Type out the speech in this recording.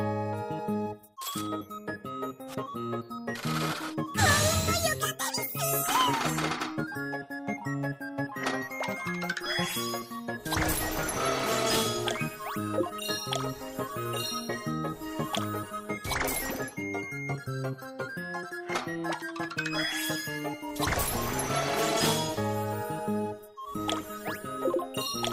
う